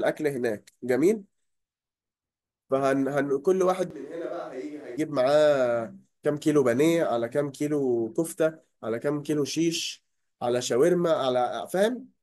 الأكل هناك جميل فهن هن كل واحد من هنا بقى هيجي هيجيب معاه كام كيلو بانيه على كام كيلو كفتة على كام كيلو شيش على شاورما على فاهم